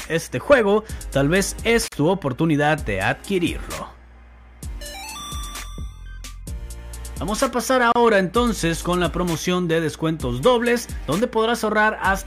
este juego, tal vez es tu oportunidad de adquirirlo. Vamos a pasar ahora entonces con la promoción de descuentos dobles, donde podrás ahorrar hasta